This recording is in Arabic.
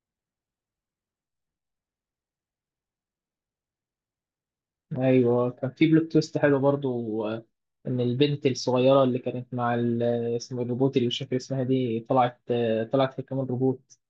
ايوه كان في بلوت تويست حلو برضو آه، ان البنت الصغيره اللي كانت مع ال- اسم الروبوت اللي مش فاكر اسمها دي طلعت آه، طلعت هي كمان روبوت